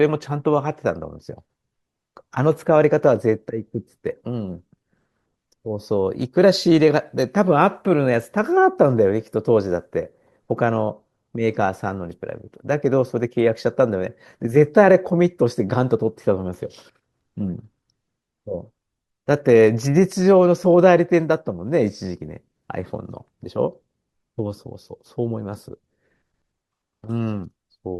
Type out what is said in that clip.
れもちゃんと分かってたんだと思うんですよ。あの使われ方は絶対いくっつって。うん。そうそう。いくら仕入れが、で、多分アップルのやつ高かったんだよね、きっと当時だって。他のメーカーさんのに比べると。だけど、それで契約しちゃったんだよね。で、絶対あれコミットしてガンと取ってきたと思いますよ。うん。そう。だって、事実上の総代理店だったもんね、一時期ね。iPhone の。でしょそうそうそう。そう思います。うん。そ